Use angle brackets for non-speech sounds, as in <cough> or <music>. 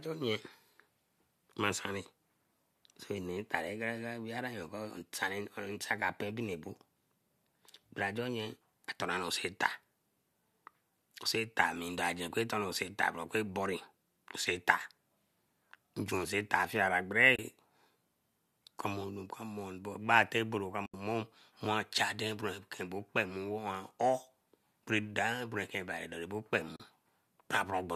nye masani soe nee eta <unintelligible> nsai ka pen bini abo. Gbarajo nye atonnara so eta. soeta ami indigen soeta eku boree soeta. Njun soeta afiera bereye kamonu kamo eku egbae aka mo cha aden kebo kpemu owa oou bere kebi kasi kpemuru. Tai